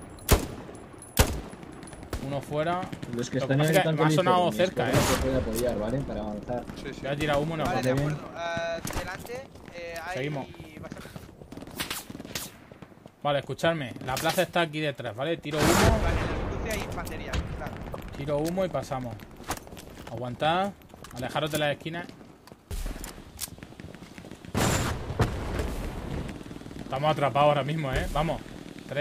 Uno fuera. Los que están que me ha sonado cerca, eh. apoyar, ¿vale? Para avanzar. Voy a tirar humo, no. Vale, de acuerdo. Ah, delante, eh, hay... Seguimos. Vale, escuchadme. La plaza está aquí detrás, ¿vale? Tiro humo. Vale, en el cruce infantería, Tiro humo y pasamos. Aguantad. Alejaros de las esquinas. Estamos atrapados ahora mismo, ¿eh? Vamos.